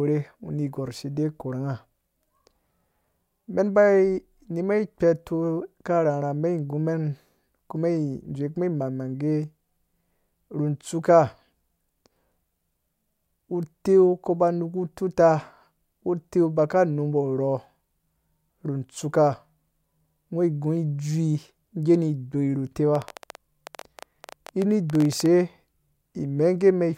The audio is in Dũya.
unergwar side korhungha men bai nime kpeto ka rharha men gumen ko men ko men zowe kumen maimang gee ru tsuuka uteu kpoba nukututa uteu baka nuba rhɔɔ tsuuka ngho gũ ijui gee ni gboi nu teba ina gboi se imege me